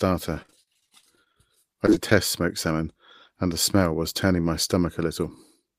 starter. I detest smoked salmon, and the smell was turning my stomach a little.